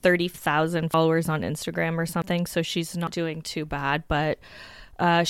thirty thousand followers on Instagram or something, so she's not doing too bad. But uh,